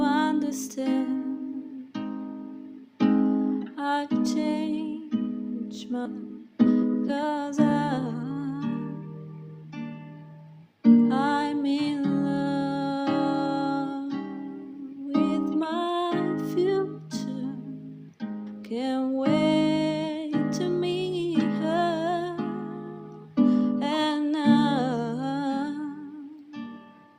understand? I changed my plan, cause I Can't wait to meet her. And now